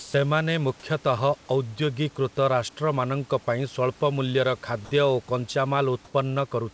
ସେମାନେ ମୁଖ୍ୟତଃ ଔଦ୍ୟୋଗିକୃତ ରାଷ୍ଟ୍ରମାନଙ୍କ ପାଇଁ ସ୍ଵଳ୍ପ ମୂଲ୍ୟର ଖାଦ୍ୟ ଓ କଞ୍ଚାମାଲ ଉତ୍ପନ୍ନ କରୁଥିଲେ